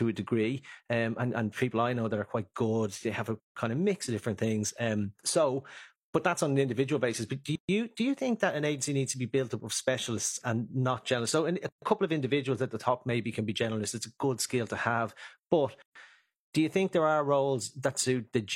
to a degree. Um, and and people I know that are quite good, they have a kind of mix of different things. Um, so but that's on an individual basis. But do you do you think that an agency needs to be built up of specialists and not generalists? So, a couple of individuals at the top maybe can be generalists. It's a good skill to have, but do you think there are roles that suit the